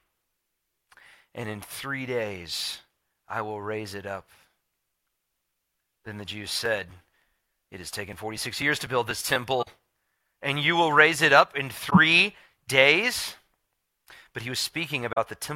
and in three days I will raise it up. Then the Jews said, it has taken 46 years to build this temple, and you will raise it up in three days. But he was speaking about the